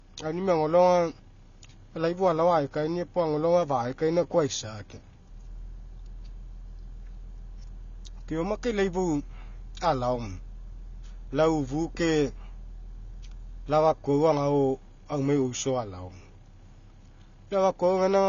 aunimi agolao aga lai fou alao aekania puo agolao aga afaekaina koa aisa keoma. Keoma kai lai foualao muia. Lau ufe ke afakauau agao aumai oiso alao moia. Lau afakuau gaina aga